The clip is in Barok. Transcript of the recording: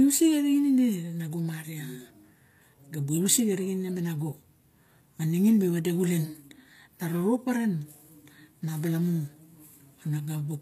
iwisik arixin ine re nagoo maria ga bu iwisik arixin ine me nago ma ningin mi wase xulen arorop paren ma abala mu ren na ga buk